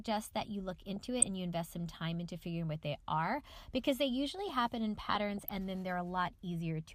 suggest that you look into it and you invest some time into figuring what they are because they usually happen in patterns and then they're a lot easier to